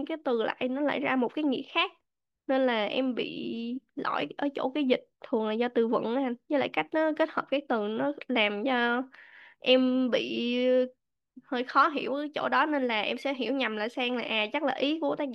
cái từ lại nó lại ra một cái nghĩa khác nên là em bị lỗi ở chỗ cái dịch thường là do từ vựng á anh với lại cách nó kết hợp cái từ nó làm cho em bị hơi khó hiểu ở chỗ đó nên là em sẽ hiểu nhầm lại sang là à chắc là ý của tác